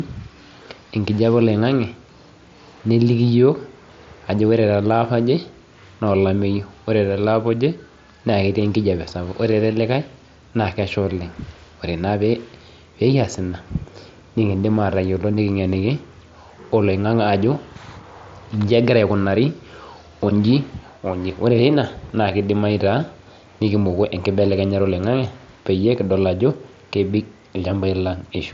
enkijape oloingangi neliki yiok ore teleapa naolameyu ore tolapa oje na ekitii enkijape ore elde likae na kesha oleng ore pekias ina nikingeniki oloingangi ajo inji egira aikunari onji onji ore teina na enkibelekenyata oloingangi pekidol ajo kebik ilchambai lang ishu